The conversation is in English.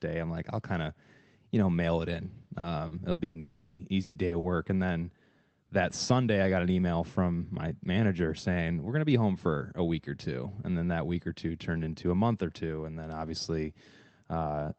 Day. I'm like, I'll kind of, you know, mail it in. Um, it'll be an easy day of work. And then that Sunday, I got an email from my manager saying, we're going to be home for a week or two. And then that week or two turned into a month or two. And then obviously uh,